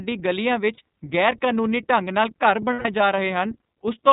ਗਲੀਆਂ ਵਿੱਚ ਗ਼ੈਰ ਕਾਨੂੰਨੀ ਢੰਗ ਨਾਲ ਘਰ ਬਣਾਏ ਜਾ ਰਹੇ ਹਨ, ਉਸ ਤੋਂ